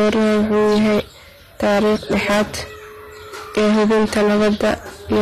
wuxuu yahay tiirka dhexe ee hubinta nabadda iyo